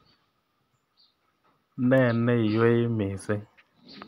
Ne neiwei missing'?